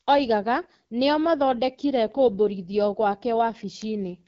oigaga, nĩo mathondekire kũmbũrithio gwake wabici-inĩ.